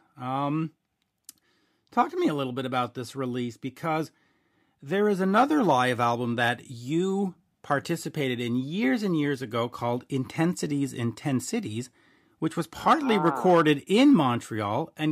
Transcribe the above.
Um, talk to me a little bit about this release because there is another live album that you participated in years and years ago called Intensities in Ten Cities, which was partly ah. recorded in Montreal. And